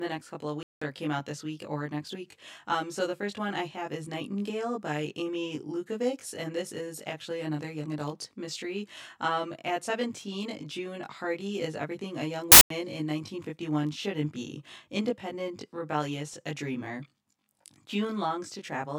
the next couple of weeks or came out this week or next week. Um, so the first one I have is Nightingale by Amy Lukavics, and this is actually another young adult mystery. Um, at 17, June Hardy is everything a young woman in 1951 shouldn't be independent, rebellious, a dreamer. June longs to travel,